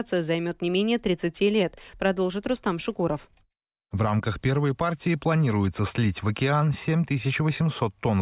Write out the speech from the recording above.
процесс займет не менее 30 лет, продолжит Рустам Шукуров. В рамках первой партии планируется слить в океан 7800 тонн